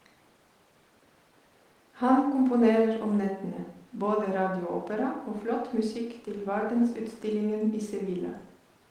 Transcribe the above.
Han komponerer om nettene - både radioopera og flott musikk til verdensutstillingen i Sevilla.